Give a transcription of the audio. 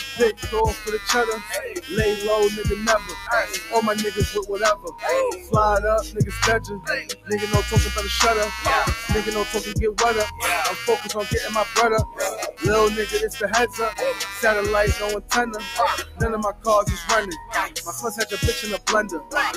Big door for the cheddar. Lay low, nigga, never. All my niggas with whatever. Slide up, niggas dodging. Nigga, no talking, better shut up. Nigga, no talking, get wet up. I'm focused on getting my bread up. Lil nigga, this the heads up. Satellite, no antenna. None of my cars is running. My sluts had your bitch in a blender.